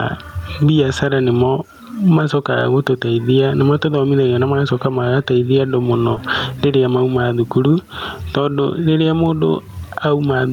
mabiacara nĩmo macokaga gũtũteithia, nĩmatũthomithagia namagacoka magateithia andũ mũno rĩrĩa mauma thukuru tondũ rĩrĩa mũndũ auma